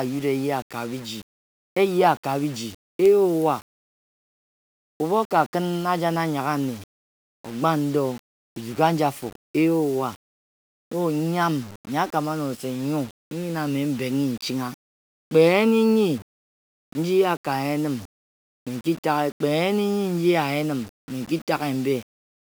yut e ye wa ka bhij eye a ka bhiji Eye o ba ri ano a taga na ame. Nhob e ka yut a. Ebhu o ka khin ajan anyangha ane ogban ndor etukaji afo eyua. nyan nyi a kana ano se nyo nyi na me mbeg n yi nchingha. Kpe n yen n yi nji ye aka yen m. me nki tagha kpe n yen yi nji ye a yen m me nkitaghe mbe,